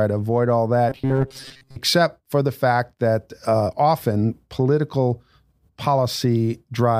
to avoid all that here, except for the fact that uh, often political policy drives